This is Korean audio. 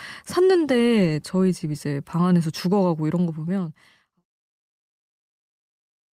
샀는데 저희 집 이제 방 안에서 죽어가고 이런 거 보면 아 진짜 혼자서라도